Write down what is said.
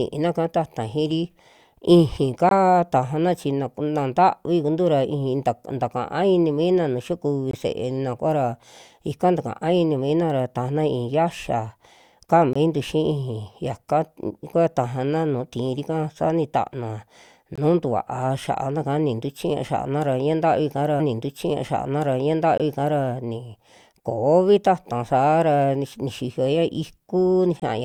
nini'naka ta'ta xi'iri ixiika tajana chi na ku, na ntavi kuntura ixii ta- takaa ini mina nuu xa kuvi se'ena kuara, ika takaa ini mina ra tajana ixii yiaxa ka'a mintu xii ixii yaka kua tajana nuu tirika sa nitaanua nuu tukua xa'anaka ni tuu chiña xa'ana ra, ñaa ntavi'ka ra ni koovi ta'ta saara nix- nixiyoña iku nixiaña